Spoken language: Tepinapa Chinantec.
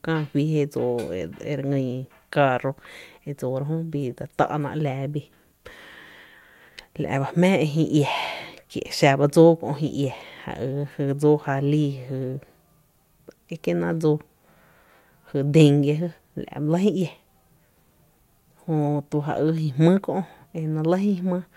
kä fi je dsoo e re ngýn caarro e dsoora jö, bii dse tá’ná ‘laa bii la’ ba jmⱥⱥ e jïï iää, kie’ xaba dsóó kö’ jïï iää ja yy dsóó jalii jy ta é kiená’ dsóó, jy dengue jy la’ ba lɇ jïï iää jötu ja yy jï jmý kö jö, e náá’ lɇ jï jmý.